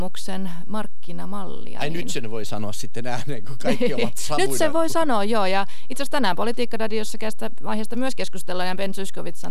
kokoomuksen markkinamallia. Ai niin. nyt sen voi sanoa sitten ääneen, kun kaikki ovat samoja. nyt sen voi sanoa, joo. Ja itse asiassa tänään Politiikkaradiossa tästä aiheesta myös keskustellaan, ja Ben Zyskovit sanoo